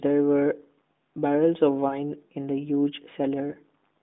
there were barrels of wine in the huge cellar